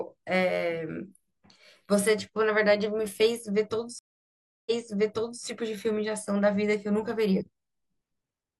é, Você, tipo, na verdade, me fez ver todos os tipos de filmes de ação da vida que eu nunca veria.